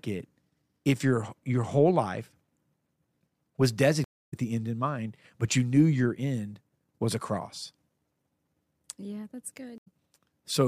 it if your your whole life was designated with the end in mind, but you knew your end was a cross? Yeah, that's good. So